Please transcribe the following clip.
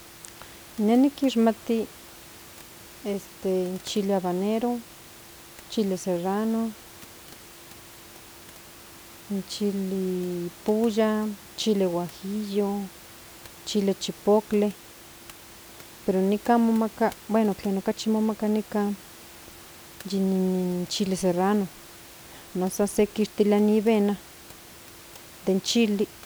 Ine nikishmati este in chile habanero chili serrano in chili polla chili huajillo chile chipotle pero nika momaka bueno den okachi momaka ikan yi nin chili serrano non san se kishtilia ni ni vena den chili